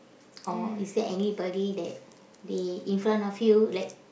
or is there anybody that they in front of you like